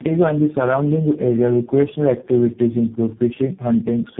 Antigo and the surrounding area recreational activities include fishing, hunting,